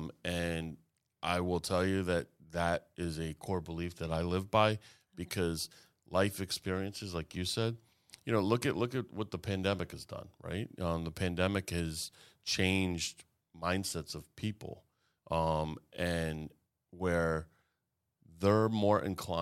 and I will tell you that that is a core belief that I live by mm-hmm. because life experiences, like you said, you know, look at look at what the pandemic has done, right? Um, the pandemic has changed mindsets of people, um, and where they're more inclined